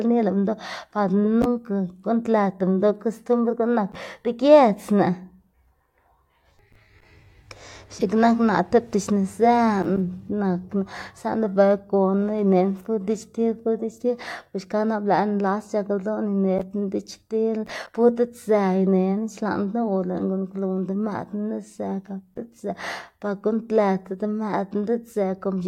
lni lëꞌ minndoꞌ par nunk guꞌnntlëdzda minndoꞌ kostumbr guꞌn nak degiedzná. x̱iꞌk nak naꞌ tipta xnezëná nakná saꞌnde bela gona inená pur dichtil pur dichtil be xka lëꞌkga nlas c̲h̲ak ldoná ineꞌdná dichtil pur diꞌtsë inená xlaꞌndná o lëꞌná guꞌnnkluw demëꞌdna ineꞌzë gak diꞌtsë pa guꞌnntlëdzda demëꞌdná diꞌtsë como